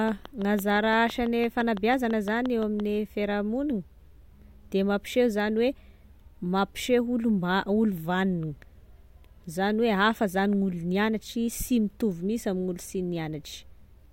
gn'anzara asane fagnabeazany zany ame fiarahamogniny, de mampiseho zany hoe mampiseho olomb- olombanona zany hoe hafa zany gn'olo niagnatry sy mitovy minsy amign'olo sy nianatry.